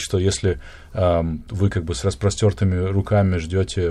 что если э, вы как бы с распростертыми руками ждете, в